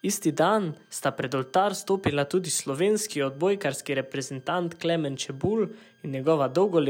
Isti dan sta pred oltar stopila tudi slovenski odbojkarski reprezentant Klemen Čebulj in njegova dolgoletna